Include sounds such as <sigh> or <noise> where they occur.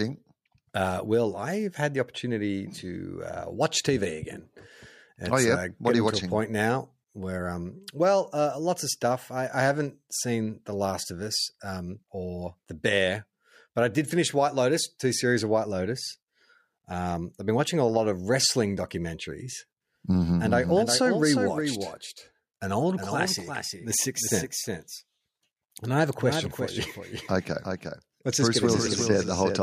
Uh, Wil, I've had the opportunity to uh, watch TV again. It's, oh, yeah. Uh, what are you watching? point now where, um, well, uh, lots of stuff. I, I haven't seen The Last of Us um, or The Bear, but I did finish White Lotus, two series of White Lotus. Um, I've been watching a lot of wrestling documentaries. Mm-hmm. And I also rewatched an old classic, The Sixth Sense. And I have a question for you. <laughs> Okay. Let's Bruce Willis is dead the whole